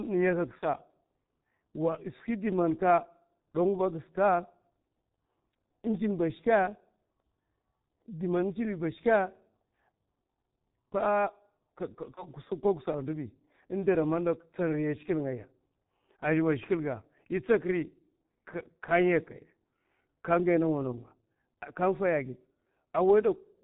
yakak sa, wa. skwi di man ka dango ba agiska. jin ba a shika, di man jin bi ba a shikè ka kusa a ndo bi dara man ka tsan yawa a zhigilè ga, yè tsak riy ka yakaya ka gay nawa nawa awa di man